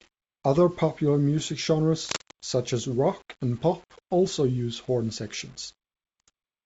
Other popular musical genres, such as rock and pop, also use horn sections.